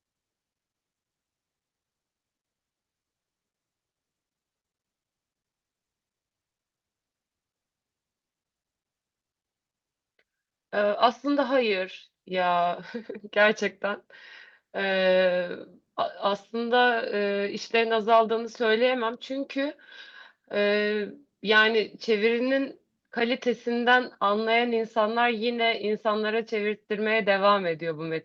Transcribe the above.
Ee, aslında hayır ya gerçekten. Ee, a- aslında e, işlerin azaldığını söyleyemem çünkü e, yani çevirinin kalitesinden anlayan insanlar yine insanlara çevirttirmeye devam ediyor bu